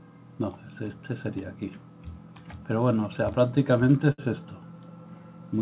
no, este sería aquí, pero bueno, o sea, prácticamente es esto, muy